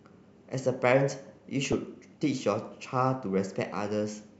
as a parent you should teach your child to respect others